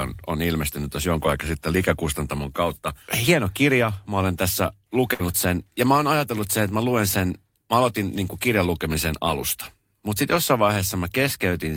on, on ilmestynyt tässä jonkun aika sitten Likakustantamon kautta. Hieno kirja, mä olen tässä lukenut sen. Ja mä oon ajatellut sen, että mä luen sen, mä aloitin niin kuin kirjan lukemisen alusta. Mutta sitten jossain vaiheessa mä keskeytin